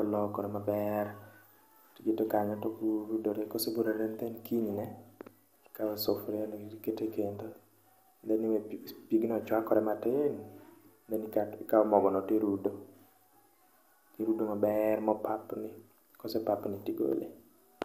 tolokore maber, tiketo kanyo tobudore. Kosebudore then kinyne ikawo sufria no tikete kendo. Then iwe pigno chwakore matin, then ikawo mogono tirudo, irudo maber mopapni. Kosepapni tigole.